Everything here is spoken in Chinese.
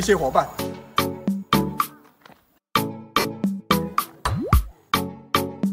些伙伴。